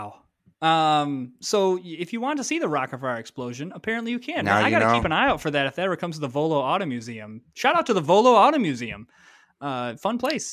Um, so if you want to see the Rockafire explosion, apparently you can. Now, I got to keep an eye out for that if that ever comes to the Volo Auto Museum. Shout out to the Volo Auto Museum. Uh, fun place.